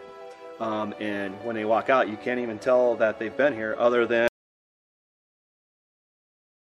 um, and when they walk out, you can't even tell that they've been here other than